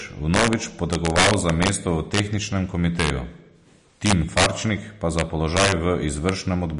vnovič potegoval za mesto v tehničnem komiteju, Tim Farčnik pa za položaj v izvršnem